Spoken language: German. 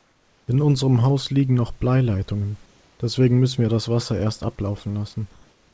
In unserem Haus liegen noch Bleileitungen, deswegen müssen wir das Wasser erst ablaufen lassen.